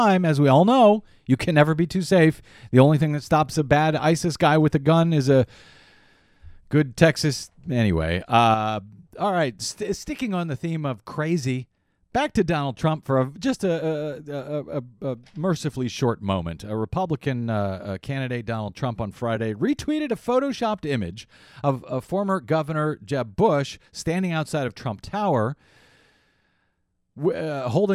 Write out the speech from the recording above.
time, as we all know. You can never be too safe. The only thing that stops a bad ISIS guy with a gun is a good Texas anyway, uh, all right. St- sticking on the theme of crazy, back to Donald Trump for a, just a, a, a, mercifully short moment. A Republican uh, uh, candidate, Donald Trump, on Friday retweeted a photoshopped image of former Governor Jeb Bush standing outside of Trump Tower uh, holding